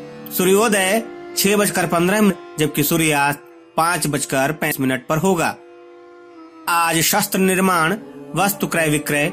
सूर्योदय छह बजकर पंद्रह मिनट जबकि सूर्यास्त पांच बजकर पैतालीस मिनट पर होगा आज शस्त्र निर्माण वस्तु क्रय विक्रय